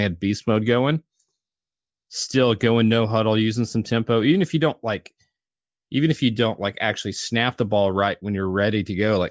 had beast mode going, still going no huddle, using some tempo. Even if you don't like even if you don't like actually snap the ball right when you're ready to go, like